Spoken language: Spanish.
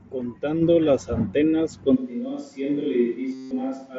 Contando las antenas, continúa siendo el edificio más